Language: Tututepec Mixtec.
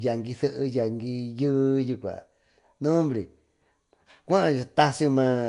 yangui see sehe yangui yehe yucua nombre